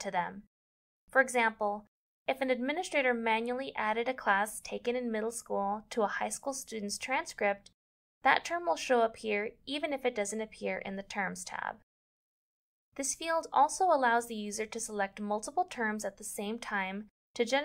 to them. For example, if an administrator manually added a class taken in middle school to a high school student's transcript, that term will show up here even if it doesn't appear in the Terms tab. This field also allows the user to select multiple terms at the same time to